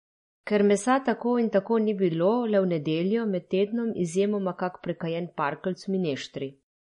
Ker mesa tako in tako ni bilo, le v nedeljo, med tednom izjemoma kak prekajen parkeljc v mineštri.